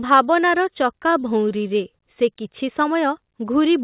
ଭାବନାର ଚକାଭଉଁରିରେ, ସେ କିଛି ସମୟ ଘୂରିବୁଲିଲେ